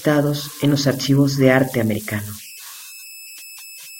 depositados en los Archivos de Arte Americano.